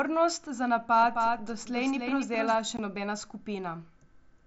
Odgovornost za napad doslej ni prevzela še nobena skupina.